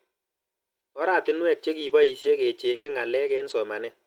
Oratinwek che kipoishe kecheng'e ng'alek eng' somanet